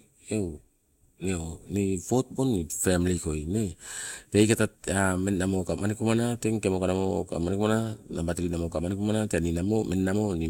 eu nii fot bon femli koi nee, tei kata ummeng namoka manikumana, teng kemokanamo ka manikuma manikumana teng ni namo ummeng